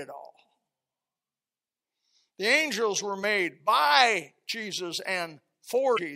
it all. The angels were made by Jesus and for